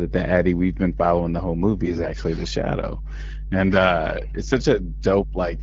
that the Addie we've been following the whole movie is actually the shadow, and uh, it's such a dope like